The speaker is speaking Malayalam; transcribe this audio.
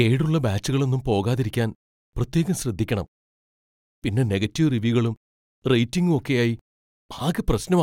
കേടുള്ള ബാച്ചുകളൊന്നും പോകാതിരിക്കാൻ പ്രത്യേകം ശ്രദ്ധിക്കണം, പിന്നെ നെഗറ്റീവ് റിവ്യൂകളും റേറ്റിംഗും ഒക്കെയായി ആകെ പ്രശ്നമാവും.